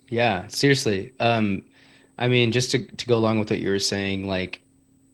Yeah. Seriously. Um, I mean, just to, to go along with what you were saying, like